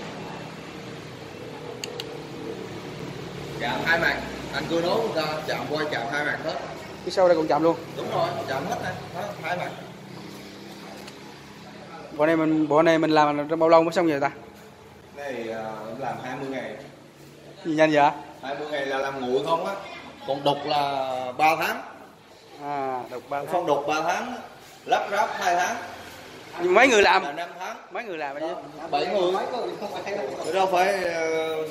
chạm hai mặt anh cứ nói người ta chạm qua chạm hai mặt hết phía sau đây cũng chạm luôn đúng rồi chạm hết này hết hai mặt Bó này mình bó này mình làm trong bao lâu mới xong vậy ta? Này uh, à, làm 20 ngày. Gì nhanh vậy? 20 ngày là làm nguội không á. Còn đục là 3 tháng. À, đục 3 tháng. Phong đục 3 tháng, lắp ráp 2 tháng. Nhưng mấy người làm? Là 5 tháng. Mấy người làm bao nhiêu? 7 người. Mấy người không phải thấy đâu phải uh...